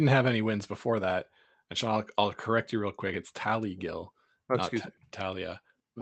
have any wins before that. And Sean, I'll, I'll correct you real quick. It's Tahli Gill, oh, not Talia. But